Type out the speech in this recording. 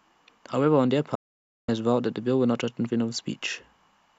however on their part has vowed that the bill will not threaten freedom of speech